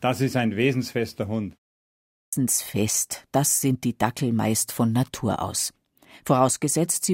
Das ist ein wesensfester Hund. Wesensfest, das sind die Dackel meist von Natur aus. Vorausgesetzt, sie